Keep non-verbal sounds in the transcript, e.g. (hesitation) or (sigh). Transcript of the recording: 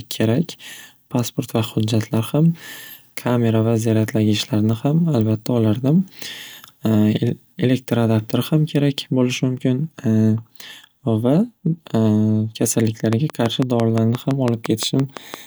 kerak passport va hujjatlar ham kamera va zaryadlagichlarni ham albatta olardim (hesitation) el-elektr adaptr ham kerak bo'lishi mumkin (hesitation) va (hesitation) kasalliklarga qarshi dorilarni ham olib ketishim